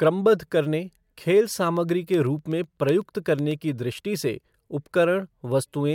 क्रमबद्ध करने, खेल सामग्री के रूप में प्रयुक्त करने की दृष्टि से उपकरण, वस्तुऐं